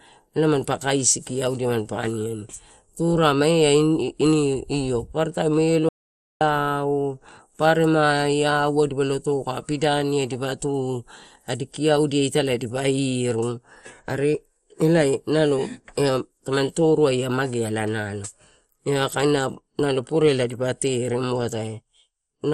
Na mampa kaisidia kiodia mampa aniani turarema ea ini io, paparataim eloai lao, papararemai auai dipole toka, pidaniai dipa tu, adi kiodia italae dipa iru are elae, nalo en tamani toruai ia mageala, ea kaina, purela, dipa tere, muatae,